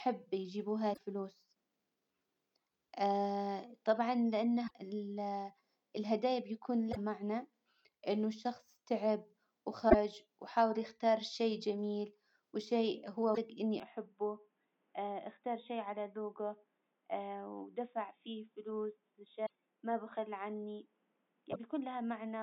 أحب يجيبوها فلوس طبعا لإنها ال- الهدايا بيكون معنى إنه الشخص تعب وخرج وحاول يختار شي جميل وشي هو واثج إني أحبه إختار شي على ذوجه ودفع فيه فلوس ما بخل عني، بيكون لها معنى